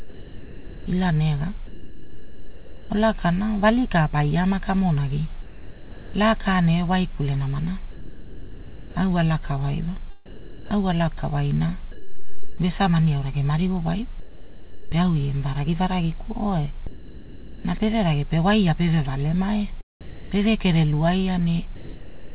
ila nega wa- olakana vali ka paiama kamonagi, laka ne waikule nama nama. Au alakawai wa, au alakawai na vesamani aura gema rigowai, au gema varagi varagiku oe, na peve rage ne waia peve vale maea, peve kere luaina ne